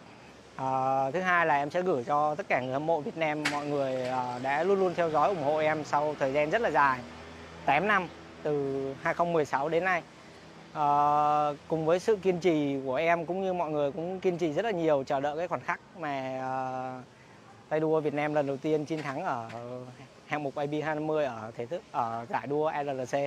uh, thứ hai là em sẽ gửi cho tất cả người hâm mộ Việt Nam mọi người uh, đã luôn luôn theo dõi ủng hộ em sau thời gian rất là dài 8 năm từ 2016 đến nay uh, cùng với sự kiên trì của em cũng như mọi người cũng kiên trì rất là nhiều chờ đợi cái khoảnh khắc mà uh, tay đua Việt Nam lần đầu tiên chiến thắng ở hạng mục IB20 ở thể thức ở giải đua ARC.